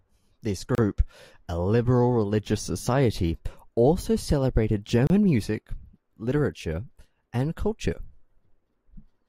This group, a liberal religious society, also celebrated German music, literature and culture.